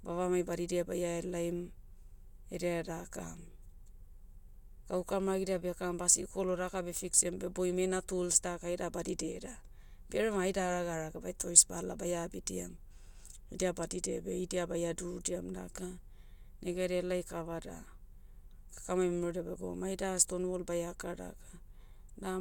Vavami badidia baia helaim, edia daka, gauka maragidia bekaram basikol o daka beh fixiam beboim heina tools daka aida badidiai da, berevam aida haraga haraga bai toreis bala baia abidiam. Idia badidia beh idia baia durudiam daka. Negaidia elai kava da, kakamai memerodia begoum aida stone wall baia kara daka. Namo,